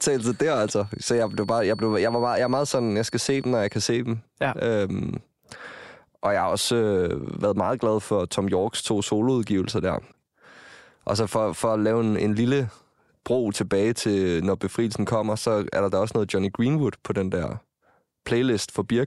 optagelse der, altså. Så jeg blev bare, jeg, blev, jeg var bare, jeg er meget sådan, jeg skal se dem, når jeg kan se dem. Ja. Øhm, og jeg har også øh, været meget glad for Tom Yorks to soloudgivelser der. Og så for, for at lave en, en lille bro tilbage til, når befrielsen kommer, så er der da også noget Johnny Greenwood på den der playlist for Birk.